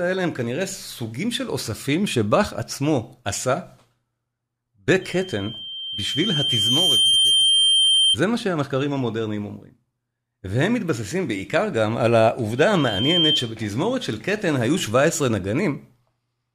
האלה הם כנראה סוגים של אוספים שבאך עצמו עשה בקטן בשביל התזמורת בקטן. זה מה שהמחקרים המודרניים אומרים. והם מתבססים בעיקר גם על העובדה המעניינת שבתזמורת של קטן היו 17 נגנים,